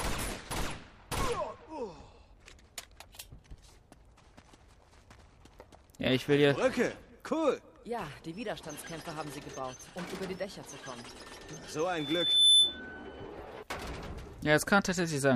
Ich will hier... Brücke, cool. Ja, die Widerstandskämpfer haben sie gebaut, um über die Dächer zu kommen. So ein Glück. Ja, jetzt kann tatsächlich sagen,